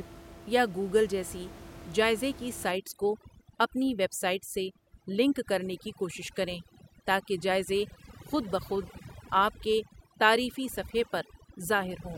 یا گوگل جیسی جائزے کی سائٹس کو اپنی ویب سائٹ سے لنک کرنے کی کوشش کریں تاکہ جائزے خود بخود آپ کے تعریفی صفحے پر ظاہر ہوں۔